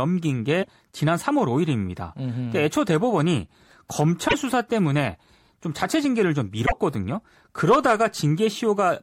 넘긴 게 지난 3월 5일입니다. 근데 애초 대법원이 검찰 수사 때문에 좀 자체 징계를 좀 미뤘거든요. 그러다가 징계 시효가